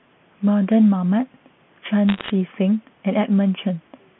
Mardan Mamat Chan Chee Seng and Edmund Chen